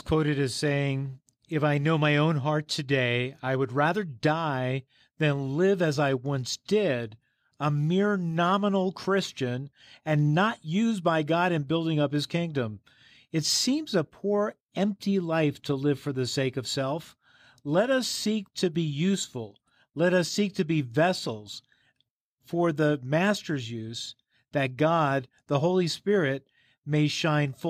quoted as saying, If I know my own heart today, I would rather die than live as I once did a mere nominal Christian and not used by God in building up his kingdom. It seems a poor, empty life to live for the sake of self. Let us seek to be useful. Let us seek to be vessels for the Master's use, that God, the Holy Spirit, may shine